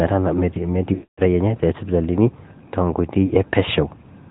metiu inkerai enye tee sipitalini te nkoitei epesheu